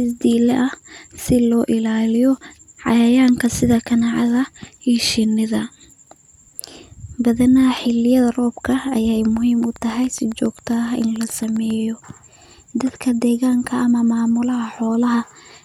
si loo daaweyo ,xawayanada kaneecada iyo shinida, waqtiyaha roobka ayaa badanaa la qabtaa